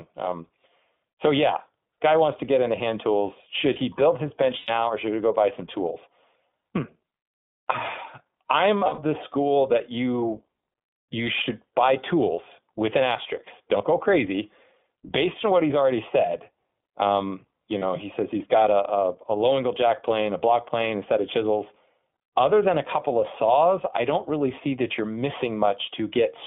Um, so, yeah, guy wants to get into hand tools. Should he build his bench now or should he go buy some tools? Hmm. I'm of the school that you you should buy tools with an asterisk. Don't go crazy. Based on what he's already said, um, you know, he says he's got a, a, a low angle jack plane, a block plane, a set of chisels other than a couple of saws, I don't really see that you're missing much to get